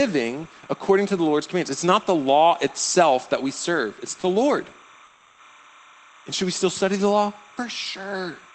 living according to the Lord's commands. It's not the law itself that we serve, it's the Lord. And should we still study the law? For sure.